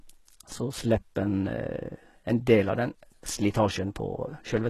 Så slipper en en del av den slitasjen på sjølve